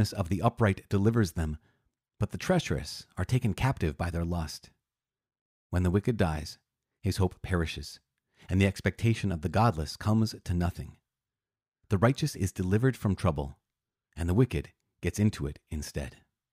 of the upright delivers them, but the treacherous are taken captive by their lust. When the wicked dies, his hope perishes, and the expectation of the godless comes to nothing. The righteous is delivered from trouble, and the wicked gets into it instead.